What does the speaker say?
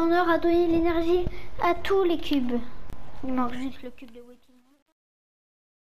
en or a donné l'énergie à tous les cubes. Il manque juste le cube de Weeping Wood.